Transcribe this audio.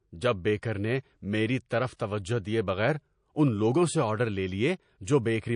جب بیکر نے، میری طرف توجہ دیے بغیر، ان لوگوں سے آرڈر لے لیے جو بیکری